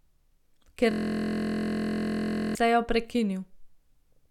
Ker sejo prekinil.